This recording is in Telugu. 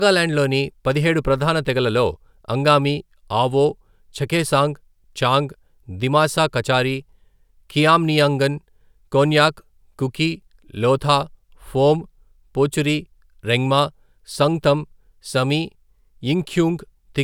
నాగాలాండ్లోనిపదిహేడు ప్రధాన తెగలలో అంగామి, ఆవో, చఖేసాంగ్, చాంగ్, దిమాసా కచారి, ఖియామ్నియంగన్, కొన్యాక్, కుకి, లోథా, ఫోమ్, పోచురి, రెంగ్మా, సంగ్తమ్, సమి, యింఖ్యుంగ్,